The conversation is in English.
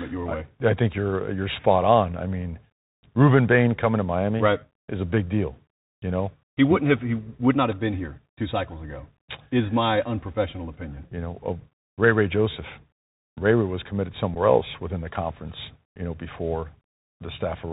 your way. I, I think you're you're spot on. I mean, Rueben Bain coming to Miami right. is a big deal. You know, he wouldn't have he would not have been here two cycles ago. Is my unprofessional opinion. You know, oh, Ray Ray Joseph, Ray Ray was committed somewhere else within the conference. You know, before the staff